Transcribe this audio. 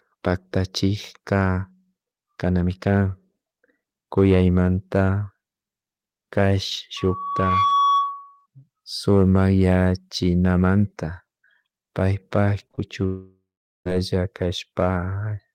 paktachikka kanami kan kuyaymanta kayshukta sumak yachinamanta paypak kuchupi tantalla kashpa